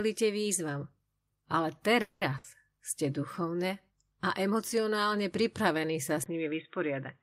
čelíte výzvam, ale teraz ste duchovne a emocionálne pripravení sa s nimi vysporiadať.